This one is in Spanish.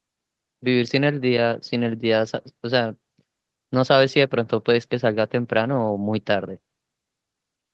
Vivir sin el día, sin el día, sa- o sea, No sabes si de pronto puedes que salga temprano o muy tarde.